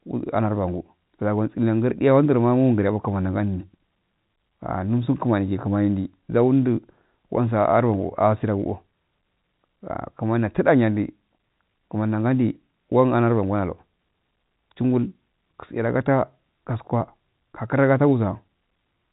uzuanarawanmu laye gontsi yendrama mungrego kumandi ndaundi nau saarogu asirran o ah kunani yatuauyandi kunani da yandi wan analobo wano changal katseragata kaskuwa ka kira katanga